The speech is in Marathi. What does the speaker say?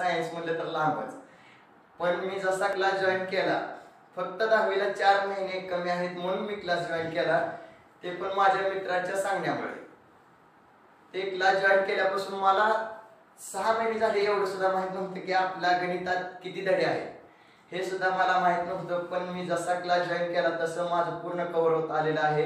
सायन्स म्हटलं तर लांबच पण मी जसा क्लास जॉईन केला फक्त दहावीला चार महिने कमी आहेत म्हणून मी क्लास जॉईन केला ते पण माझ्या मित्राच्या सांगण्यामुळे ते क्लास जॉईन केल्यापासून मला सहा महिने झाले एवढं सुद्धा माहीत नव्हतं की आपल्या गणितात किती धडे आहेत हे सुद्धा मला माहीत नव्हतं पण मी जसा क्लास जॉईन केला तसं माझं पूर्ण कव्हर होत आलेलं आहे